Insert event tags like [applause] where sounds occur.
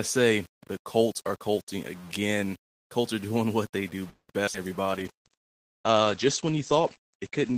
PSA. The Colts are colting again. Colts are [laughs] doing what they do best, everybody. Uh, just when you thought it couldn't